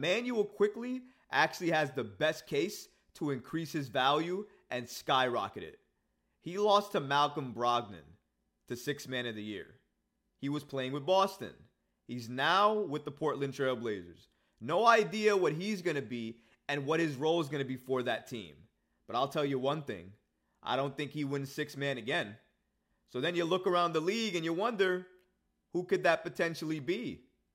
Immanuel Quickley actually has the best case to increase his value and skyrocket it. He lost to Malcolm Brogdon to six man of the year. He was playing with Boston. He's now with the Portland Trailblazers. No idea what he's going to be and what his role is going to be for that team. But I'll tell you one thing I don't think he wins six man again. So then you look around the league and you wonder who could that potentially be?